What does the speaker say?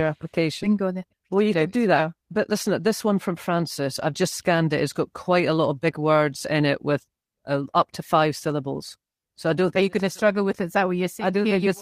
application. bingo. Then. Well, you could do that. But listen, this one from Francis, I've just scanned it. It's got quite a lot of big words in it with uh, up to five syllables. So I don't. Are you going to struggle with it? Is that what you're saying? I don't think you're